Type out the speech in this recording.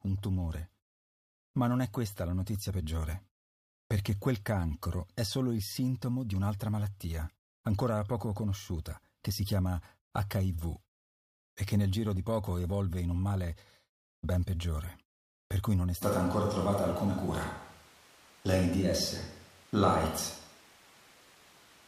un tumore. Ma non è questa la notizia peggiore, perché quel cancro è solo il sintomo di un'altra malattia, ancora poco conosciuta, che si chiama HIV, e che nel giro di poco evolve in un male ben peggiore, per cui non è stata ancora trovata alcuna cura. La l'AIDS.